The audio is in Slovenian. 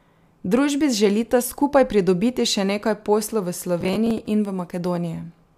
Družbi želita skupaj pridobiti še nekaj poslov v Sloveniji in v Makedoniji.